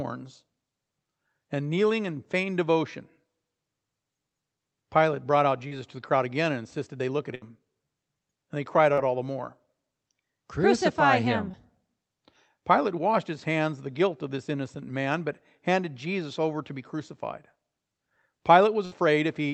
thorns, and kneeling in feigned devotion. Pilate brought out Jesus to the crowd again and insisted they look at him. And they cried out all the more Crucify, him. Pilate washed his hands of the guilt of this innocent man, but handed Jesus over to be crucified. Pilate was afraid if he